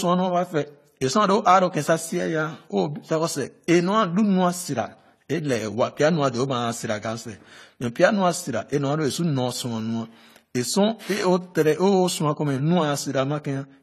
sua nu a fɛ sor a lo aa lo kèn sa si ali o bip sa kɔsck e nor a li mi a sira é lɛɛ wa pya mi a doo ama a sira ga scl mɛ pya mu a sira é nu a lo bee su nua sua nua é sor é o tere o sua kɔ nu a sira ama kèn